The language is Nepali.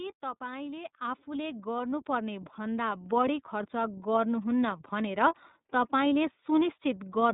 तपाईँले आफूले गर्नुपर्नेभन्दा बढी खर्च गर्नुहुन्न भनेर तपाईँले सुनिश्चित